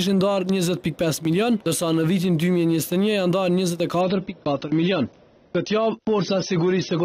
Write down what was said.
ishë ndarë 20.5 milion, dërsa në vitin 2021 janë ndarë 24.4 milion. Këtë javë, Forca Sigurisë të